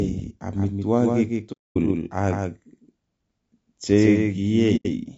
amitwagig tugul ag chegiei ?